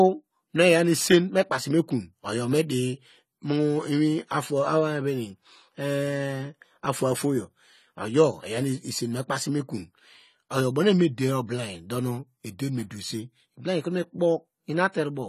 nu oyaw nu isen mekpasi me kon oyo me ator, atoryo mo eyan isen me kpasi makun, oyo abonu eva me der oblayi nu eder me dowesi oblay, kpor inaterobo